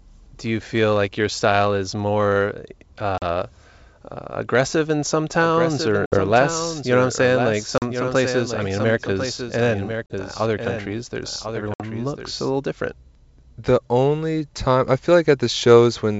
do you feel like your style is more uh, uh, aggressive in some towns or, or less? You know what I'm saying? Like some some places, I mean, America's and then other countries, there's everyone looks a little different. The only time I feel like at the shows when